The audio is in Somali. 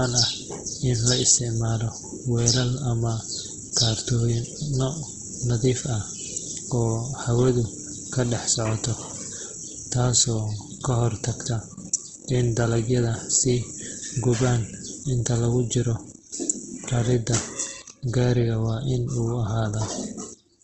ah in la isticmaalo weelal ama kartoonno nadiif ah oo hawadu ka dhex socoto, taasoo ka hortagta in dalagyadu is gubaan. Inta lagu jiro raridda, gaariga waa in uu ahaadaa